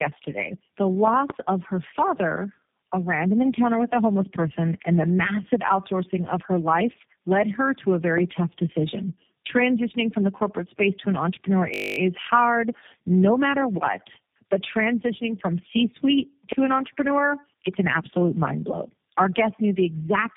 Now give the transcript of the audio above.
guest today. The loss of her father, a random encounter with a homeless person, and the massive outsourcing of her life led her to a very tough decision. Transitioning from the corporate space to an entrepreneur is hard no matter what, but transitioning from C suite to an entrepreneur, it's an absolute mind blow. Our guest knew the exact